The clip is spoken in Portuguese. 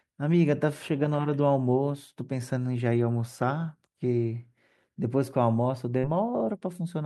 Amiga, tá chegando a hora do almoço. Tô pensando em já ir almoçar, porque depois que eu almoço, demora pra funcionar